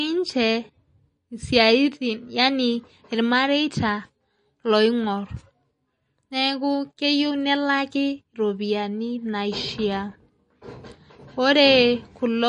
ninche isaitin yaani irmareta loing'or , neeku keyeu nelaki iropiani naishaa. Ore kulo